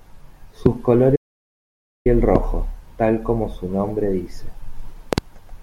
Sus colores el rojo, tal cual como su nombre dice.